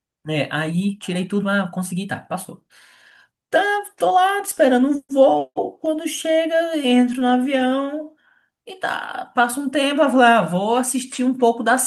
né aí tirei tudo, mas consegui, tá, passou. Tá, tô lá esperando um voo. Quando chega, entro no avião. E tá, passa um tempo, eu falei, ah, vou assistir um pouco da